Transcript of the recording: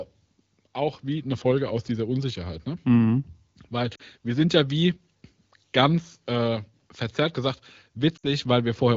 auch wie eine Folge aus dieser Unsicherheit, ne? Mhm. Weil wir sind ja wie ganz äh, verzerrt gesagt witzig, weil wir vorher